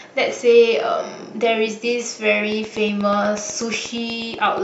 let's say um there is this very famous sushi outlet